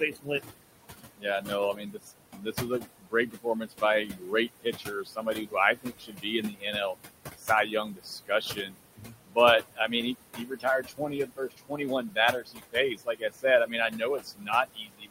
facing lately. Yeah, no, I mean this this is a great performance by a great pitcher, somebody who I think should be in the NL Cy Young discussion. Mm-hmm. But I mean, he, he retired 20 of the first 21 batters he faced. Like I said, I mean, I know it's not easy, but he